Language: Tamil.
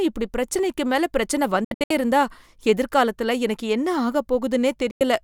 இப்படி பிரச்சினைக்கு மேல பிரச்சனை வந்துட்டே இருந்தா எதிர்காலத்துல எனக்கு என்ன ஆகப்போகுதுன்னே தெரியல.